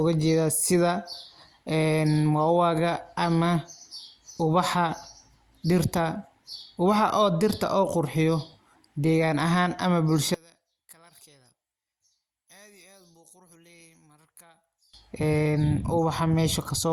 uga jeeda sida een mauaga ama bubaxa dhirta. Ubaxa oo dhirta oo qurxiyo deegaan ahan ama bulshada kalarkeeda aad iyo aadbu qurux uleeyahay marka ee ubaxa meesha kasoo